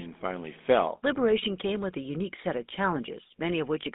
finally fell. Liberation came with a unique set of challenges, many of which